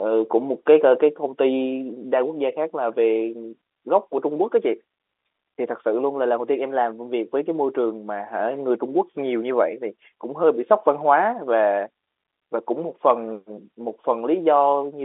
ờ, cũng một cái ờ, cái công ty đa quốc gia khác là về gốc của Trung Quốc đó chị thì thật sự luôn là lần đầu tiên em làm công việc với cái môi trường mà hả, người Trung Quốc nhiều như vậy thì cũng hơi bị sốc văn hóa và và cũng một phần một phần lý do như